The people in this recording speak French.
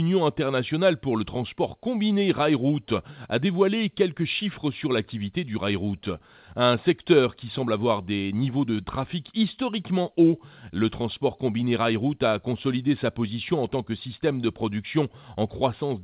l'Union internationale pour le transport combiné rail-route a dévoilé quelques chiffres sur l'activité du rail-route. Un secteur qui semble avoir des niveaux de trafic historiquement hauts, le transport combiné rail-route a consolidé sa position en tant que système de production en croissance